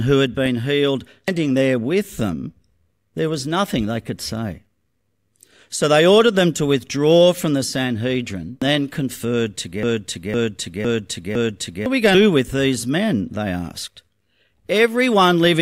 who had been healed standing there with them, there was nothing they could say. So they ordered them to withdraw from the Sanhedrin then conferred together. are we going do with these men? They asked. Everyone living